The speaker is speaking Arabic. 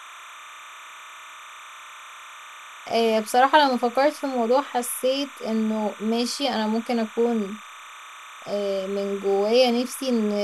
آه، بصراحة لما فكرت في الموضوع حسيت انه ماشي انا ممكن اكون آه، من جوايا نفسي ان